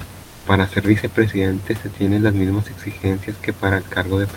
Para ser vicepresidente se tienen las mismas exigencias que para el cargo de